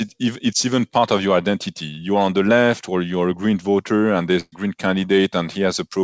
it, it's even part of your identity. You're on the left or you're a green voter and there's a green candidate and he has a